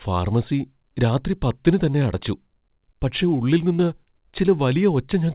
pharmacy രാത്രി പത്തിന് തന്നെ അടച്ചു, പക്ഷേ ഉള്ളിൽ നിന്ന് ചില വലിയ ഒച്ച ഞാൻ